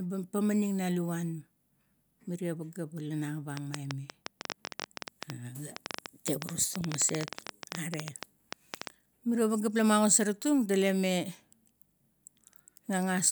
pamaning na luvaun, mire pageap la navang mai me. teurus tung maset ara, mirio pageap lamagosar tung tale me gagas